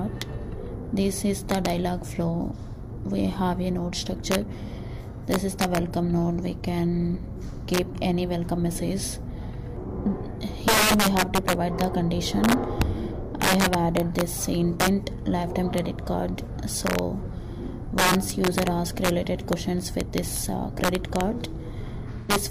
this is the dialog flow we have a node structure this is the welcome node we can keep any welcome message here we have to provide the condition i have added this intent lifetime credit card so once user ask related questions with this uh, credit card this